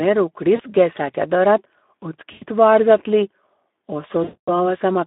रोखडीच गॅसाच्या दरांत अचकीत वाड जातली असो दुबाव आसा म्हाका.